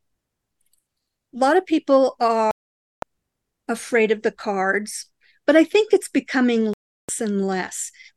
A lot of people are afraid of the cards, but I think it's becoming less and less.